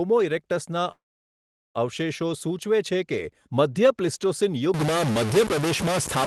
હોમો ઇરેક્ટસના અવશેષો સૂચવે છે કે મધ્ય પ્લિસ્ટોસીન યુગમાં મધ્ય પ્રદેશમાં સ્થાપિત